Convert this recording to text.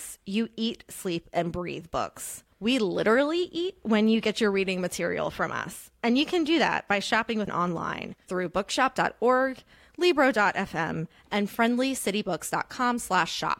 you eat, sleep, and breathe books. We literally eat when you get your reading material from us. And you can do that by shopping with and online through bookshop.org, libro.fm, and friendlycitybooks.com/shop.